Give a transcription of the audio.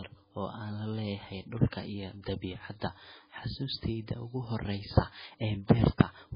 oo aan la leeyahay dhulka iyo dabiicadda. Xusuustayda ugu horeysa ee beerta